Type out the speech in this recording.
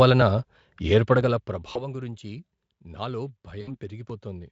వలన ఏర్పడగల ప్రభావం గురించి నాలో భయం పెరిగిపోతోంది.